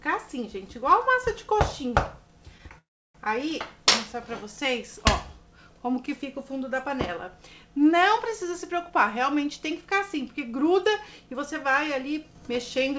ficar assim, gente, igual massa de coxinha. Aí, vou mostrar pra vocês, ó como que fica o fundo da panela. Não precisa se preocupar, realmente tem que ficar assim, porque gruda e você vai ali mexendo,